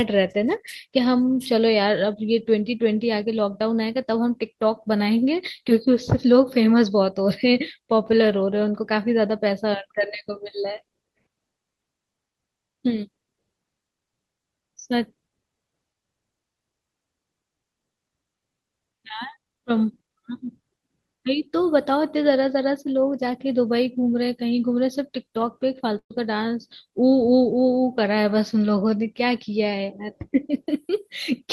रहते ना कि हम चलो यार अब ये ट्वेंटी ट्वेंटी आगे लॉकडाउन आएगा तब हम टिकटॉक बनाएंगे क्योंकि उससे लोग फेमस बहुत हो रहे हैं पॉपुलर हो रहे हैं उनको काफी ज्यादा पैसा अर्न करने को मिल रहा है हम्म प्रम- नहीं तो बताओ इतने जरा जरा से लोग जाके दुबई घूम रहे कहीं घूम रहे सिर्फ टिकटॉक पे एक फालतू का डांस ऊ ऊ ऊ ऊ करा है बस उन लोगों ने क्या किया है यार